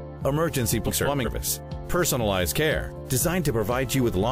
Emergency plumbing service, Personalized care, designed to provide you with